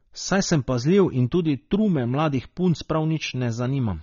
Saj sem pazljiv in tudi trume mladih punc prav nič ne zanimam.